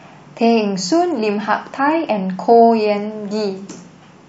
Tay Eng Soon Lim Hak Tai and Khor Ean Ghee